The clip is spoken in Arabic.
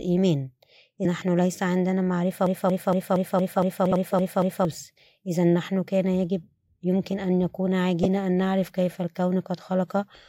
الإيمان نحن ليس عندنا معرفة القدس إذا نحن كان يجب يمكن أن نكون عاجزين أن نعرف كيف الكون قد خلق